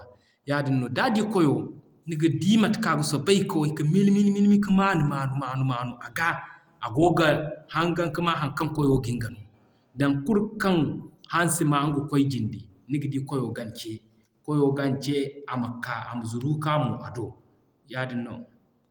Yaadin no d'a di kwayo niga di mate kaŋ a ga soobay ka mili mili mili mili ka maanu maanu maanu maanu aga a goo ga hangan ka maa haŋ kaŋ kwayo gin ga no. Nan kulu kaŋ hansi maa nga kwaay jinde niga di kwayo gan ce, kwayo gan ce ama ka ama zuru k'a mo ado. Yaadin no.